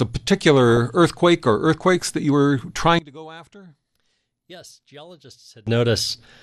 a particular earthquake or earthquakes that you were trying to go after? Yes, geologists had noticed